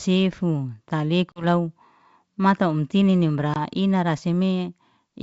ensefu ta leku law, mata um tinini amra inara si me